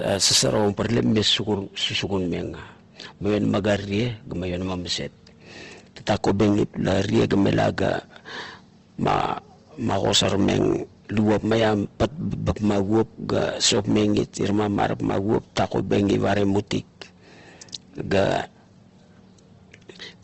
sa-sasagarong pa talekan su-susugurmeng, maionama gare tie, ga maionama maset. Tatak kobengip la tie ga mela ga ma-magosarmeng luguop maiam pap babap ma kuop ga sopmeng it irama marap ma kuop, tatak kobengip are mutik ga